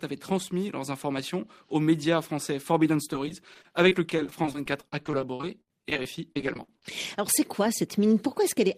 avaient transmis leurs informations aux médias français Forbidden Stories, avec lequel France 24 a collaboré RFI également. Alors c'est quoi cette mine Pourquoi est-ce qu'elle est